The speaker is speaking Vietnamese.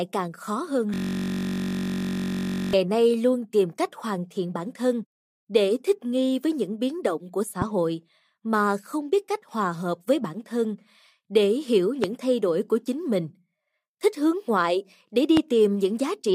càng khó hơn ngày nay luôn tìm cách hoàn thiện bản thân để thích nghi với những biến động của xã hội mà không biết cách hòa hợp với bản thân để hiểu những thay đổi của chính mình thích hướng ngoại để đi tìm những giá trị